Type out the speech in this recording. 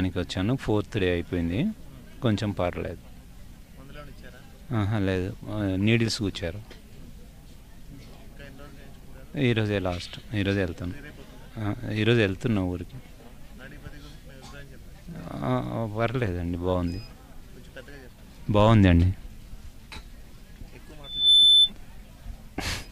దానికి వచ్చాను fourth day అయిపోయింది కొంచెం పర్లేదు లేదు నీడిల్స్ కూర్చారు ఈరోజే లాస్ట్ ఈరోజే వెళ్తాను ఈరోజు వెళ్తున్నా ఊరికి పర్లేదండి బాగుంది బాగుంది అండి